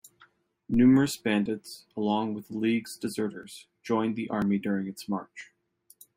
Numerous bandits, along with the League's deserters, joined the army during its march.